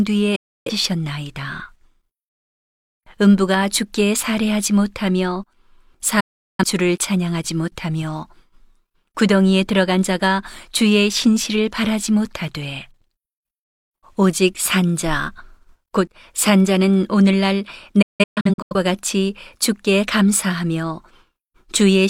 뒤에 던지셨나이다. 음부가 주께 살해하지 못하며 사망이 주를 찬양하지 못하며 구덩이에 들어간 자가 주의 신실을 바라지 못하되 오직 산자 곧 산자는 오늘날 내가 하는 것과 같이 주께 감사하며 주의